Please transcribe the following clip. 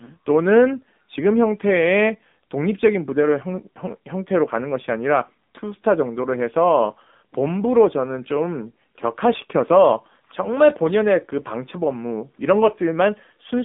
음. 또는 지금 형태의 독립적인 부대로 형, 형, 형태로 가는 것이 아니라 투스타 정도로 해서 본부로 저는 좀 격화시켜서 정말 본연의 그 방첩 업무 이런 것들만